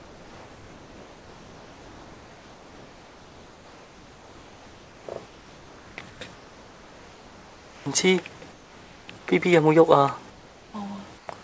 唔知 B B 有冇喐啊？